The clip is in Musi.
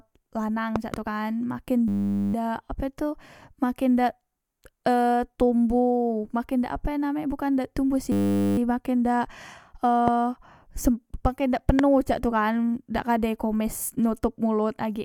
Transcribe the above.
lanang cak tu kan maken dak ape tu maken dak e tumbuh maken dak ape name e bukan dak tumbuh si maken dak penuh cak tu kan dak ade komes notop molot